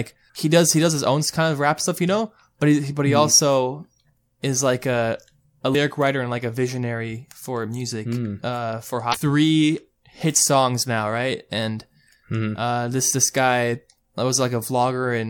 like he does he does his own kind of rap stuff, you know. But he but he mm. also is like a a lyric writer and like a visionary for music mm. uh, for hire, Three hit songs now, right? And mm. uh, this this guy that was like a vlogger